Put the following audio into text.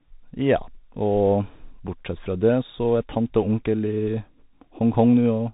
Ja, og bortsett fra det så er tante og onkel i Hong Kong nå, og...